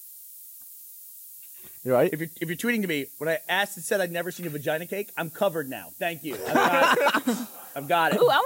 You're right. If you're, if you're tweeting to me, when I asked and said I'd never seen a vagina cake, I'm covered now. Thank you. I've got it. Ooh, I want